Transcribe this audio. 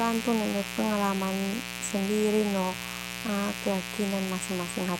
Tergantung neme pengalaman sendiri no keyakinan masing masing